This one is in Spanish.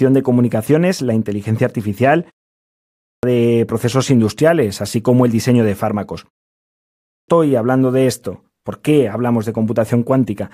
de comunicaciones, la inteligencia artificial o de procesos industriales, así como el diseño de fármacos. estoy hablando de esto? ¿Por qué hablamos de computación cuántica?